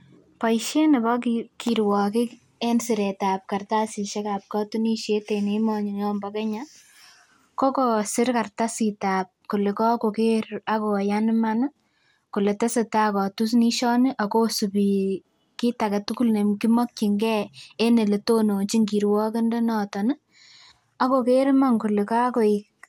Boisiet nebo kirwokik en kartasitab kotunisiet en emoni nyoon bo Kenya , ko kosir kartasitab kole kokore akoyaan iman kole tesetai kotunisia ni Ako isubi kit agetugul nekimokyinge en olotononchin kirwokindet noton ih akoker iman kole kakoek